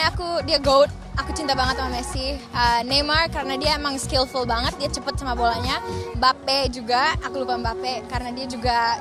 aku dia GOAT aku cinta banget sama Messi. Uh, Neymar karena dia emang skillful banget, dia cepet sama bolanya. Mbappe juga, aku lupa Mbappe karena dia juga